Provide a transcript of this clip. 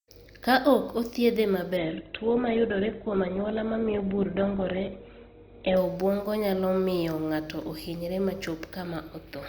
Ka ok othiedhe maber, tuo mayudore kuom anyuola mamio bur dongore e obwongo nyalo miyo ng'ato ohinyre ma chop kama otho.